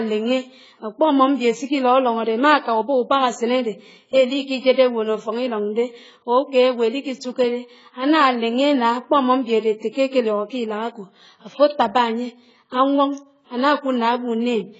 léné, ákpómó mbié siki lólóñó dé àmáká úbákúbákásén ádé éliki jédé wúón àffóñ ílóñ dé or úkéd ágwo éliki tuké de áná léñe ánà kpómó mbié àde téké ákéliónó kílák ákó, áfó tábá ányé áwóñ, ánákúd ná ábú néém,